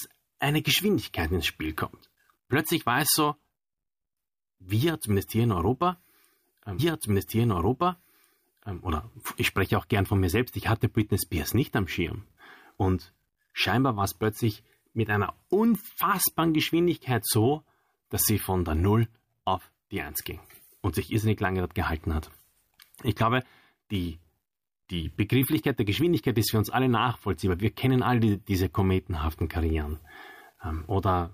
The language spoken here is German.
eine Geschwindigkeit ins Spiel kommt. Plötzlich war es so, wir, zumindest hier in Europa, ähm, oder ich spreche auch gern von mir selbst, ich hatte Britney Spears nicht am Schirm. Und Scheinbar war es plötzlich mit einer unfassbaren Geschwindigkeit so, dass sie von der 0 auf die 1 ging und sich irrsinnig lange dort gehalten hat. Ich glaube, die, die Begrifflichkeit der Geschwindigkeit ist für uns alle nachvollziehbar. Wir kennen all die, diese kometenhaften Karrieren. Ähm, oder